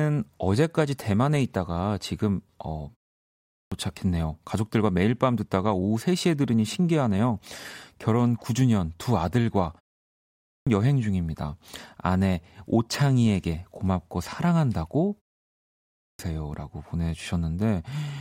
어제까지 대만에 있다가 지금 어, 도착했네요. 가족들과 매일 밤 듣다가 오후 3시에 들으니 신기하네요. 결혼 9주년 두 아들과 여행 중입니다. 아내 오창희에게 고맙고 사랑한다고 전해주세요라고 보내주셨는데